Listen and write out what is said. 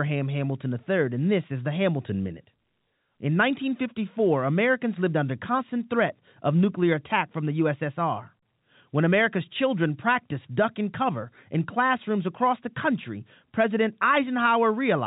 Abraham Hamilton III, and this is the Hamilton Minute. In 1954, Americans lived under constant threat of nuclear attack from the USSR. When America's children practiced duck and cover in classrooms across the country, President Eisenhower realized